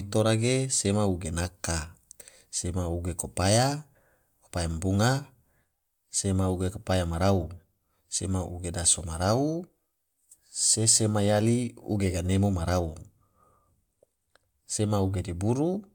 tora ge sema uge naka, sema uke kopaya, kopaya ma bunga, sema uge kopaya marau, sema uge daso marau, se sema yali uge ganemo ma rau, sema uge diburu,